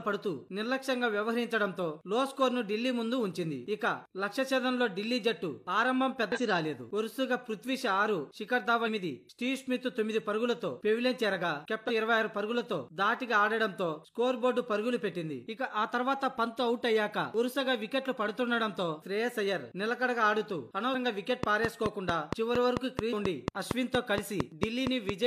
పడుతూ నిర్లక్ష్యంగా వ్యవహరించడంతో లో స్కోర్ను ఢిల్లీ ముందు ఉంచింది ఇక లక్ష ఛేదంలో ఢిల్లీ జట్టు ఆరంభం పెద్దగా కలిసి రాలేదు వరుసగా పృథ్వీష ఆరు శిఖర్ ధావన్ ఎనిమిది స్టీవ్ స్మిత్ తొమ్మిది పరుగులతో పెవిలియన్ చేరగా కెప్టెన్ ఇరవై ఆరు పరుగులతో దాటిగా ఆడడంతో స్కోర్ బోర్డు పరుగులు పెట్టింది ఇక ఆ తర్వాత పంత్ అవుట్ అయ్యాక వరుసగా వికెట్లు పడుతుండడంతో శ్రేయస్ అయ్యర్ నిలకడగా ఆడుతూ అనవసరంగా వికెట్ పారేసుకోకుండా చివరి వరకు క్రీజ్లో ఉండి తో కలిసి ఢిల్లీని విజయ